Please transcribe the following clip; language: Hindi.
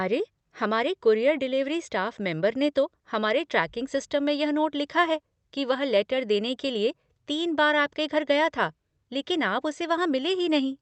अरे, हमारे कूरियर डिलीवरी स्टाफ मेंबर ने तो हमारे ट्रैकिंग सिस्टम में यह नोट लिखा है कि वह लेटर देने के लिए तीन बार आपके घर गया था, लेकिन आप उसे वहां मिले ही नहीं।